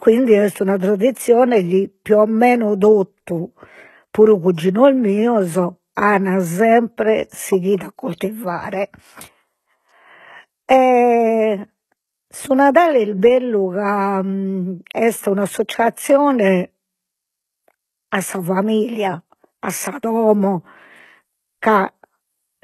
quindi est una tradissione chi più o meno totu, puru cuginos mios, an sempre sighidu a coltivare su Nadale est bellu, ca est un'assozziascione a sa familia, a sa domo, ca